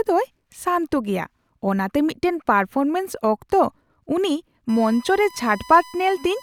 ᱫᱚᱭ ᱥᱟᱱᱛᱚ ᱜᱮᱭᱟ, ᱚᱱᱟᱛᱮ ᱢᱤᱫᱴᱟᱝ ᱯᱟᱨᱯᱷᱚᱨᱢᱮᱱᱥ ᱚᱠᱛᱚ ᱩᱱᱤ ᱢᱚᱧᱪᱚᱨᱮ ᱪᱷᱟᱴᱯᱟᱴ ᱧᱮᱞᱛᱮᱧ